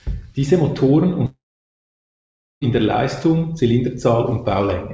Diese Motoren in der Leistung, Zylinderzahl und Baulänge.